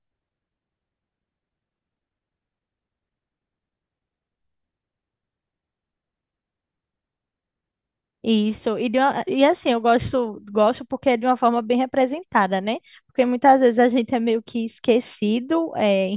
Isso, e, de uma- e assim, eu gosto, gosto porque é de uma forma bem representada, né? Porque muitas vezes a gente é meio que esquecido eh, em